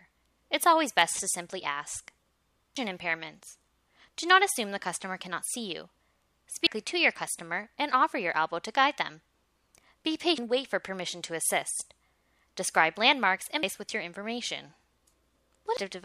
it's always best to simply ask. Vision impairments. Do not assume the customer cannot see you. Speak directly to your customer and offer your elbow to guide them. Be patient and wait for permission to assist. Describe landmarks and precise with your information. What assistive